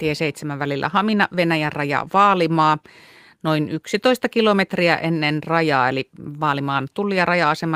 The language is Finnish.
tie 7 välillä Hamina, Venäjän raja Vaalimaa, noin 11 kilometriä ennen rajaa, eli Vaalimaan tulli- ja raja-aseman